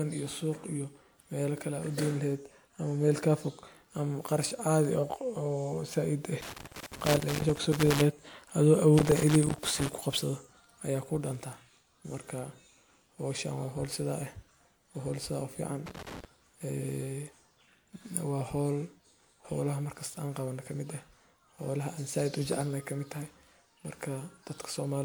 caloosha, madax